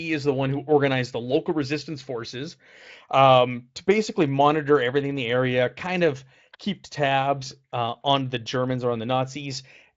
is the one who organized the local resistance forces um, to basically monitor everything in the area, kind of keep tabs uh, on the Germans or on the Nazis,